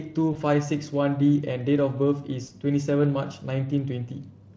eight two five six one D and date of birth is twenty seven March nineteen twenty